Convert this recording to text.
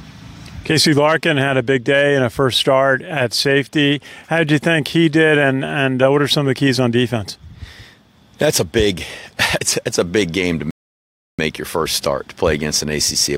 Casey Larkin had a big day and a first start at safety. How did you think he did, and, and uh, what are some of the keys on defense? That's a big, it's, it's a big game to make your first start to play against an ACC